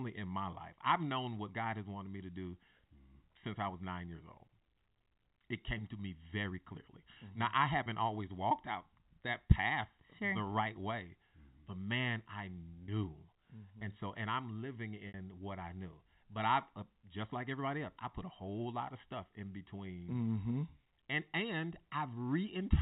in my life. I've known what God has wanted me to do since I was nine years old. It came to me very clearly. Mm-hmm. Now, I haven't always walked out that path sure. the right way but man, I knew. Mm-hmm. And so, and I'm living in what I knew. But I, uh, just like everybody else, I put a whole lot of stuff in between. Mm-hmm. And and I've reinterpreted.